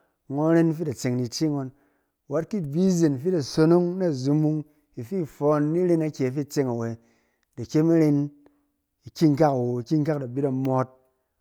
ngɔn ren fi da tseng ni ce ngɔn. Wɛt ki i bi zen fɛ da sonong na zumung ifi fɔn ni ren akyɛ fi i tseng awɛ? Da kyem iren ikyɛng kak awo, ikƴɛng kak da bɛ da mɔt.